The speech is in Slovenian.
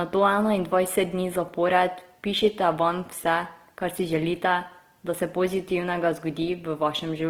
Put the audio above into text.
Nato enaindvajset dni zapored pišite vanj vse, kar si želite, da se pozitivnega zgodi v vašem